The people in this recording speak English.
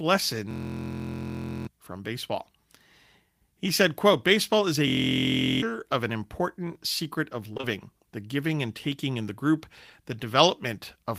lessons from baseball. He said, quote, Baseball is a teacher of an important secret of living the giving and taking in the group, the development of